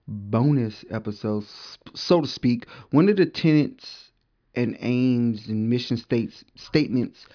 bonus episode, so to speak. One of the tenets and aims and mission states statements